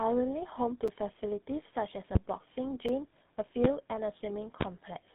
currently home to facilities such as A boxing gym A field and A swimming complex